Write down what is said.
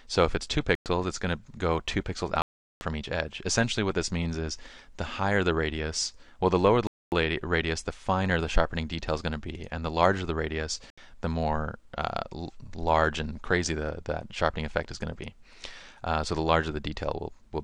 So if it's 2 pixels, it's going to go 2 pixels out from each edge. Essentially what this means is the higher the radius, well the lower the radius, the finer the sharpening detail is going to be, and the larger the radius, the more uh, large and crazy the, that sharpening effect is going to be. Uh, so the larger the detail will, will